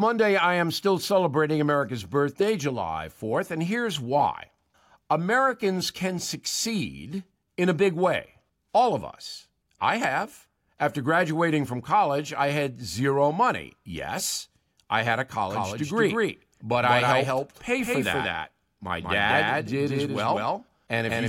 Monday, I am still celebrating America's birthday, July 4th, and here's why. Americans can succeed in a big way. All of us. I have. After graduating from college, I had zero money. Yes, I had a college degree, but I helped pay for that. My dad did as well. And if you